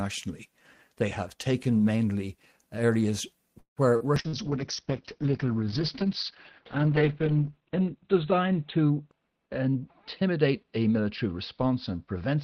internationally. They have taken mainly areas where Russians would expect little resistance, and they've been in, designed to intimidate a military response and prevent